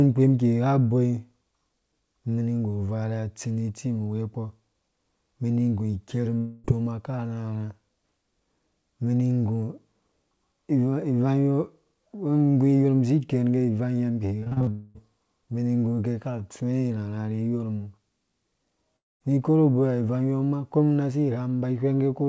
in ki igha uboi mi ini ingu uvarea utsi ni itsim uwekpɔɔ umum ini igu ikermum itoma karharha umum mi ingu ivang yɔ umum igú iyormum si ikerngge ivangyɛ umum ki igha umum ini igú ugɛɛ ka atsuwe irharha ri iyormum ni ikeru uboi ha bivangyɔ ma ko inasi igham, inba ihwɛng gɛ a koru